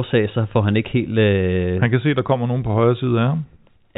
årsag, så får han ikke helt... Øh, han kan se, at der kommer nogen på højre side af ham.